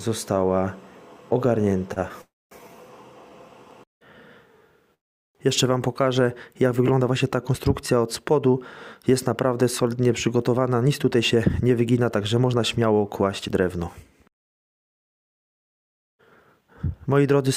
została ogarnięta. Jeszcze Wam pokażę jak wygląda właśnie ta konstrukcja od spodu. Jest naprawdę solidnie przygotowana, nic tutaj się nie wygina, także można śmiało kłaść drewno. Moi drodzy,